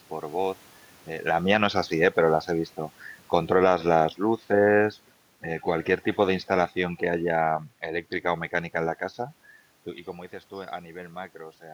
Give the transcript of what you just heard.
por voz. Eh, la mía no es así, eh, pero las he visto. Controlas las luces, eh, cualquier tipo de instalación que haya eléctrica o mecánica en la casa. Tú- y como dices tú, a nivel macro, o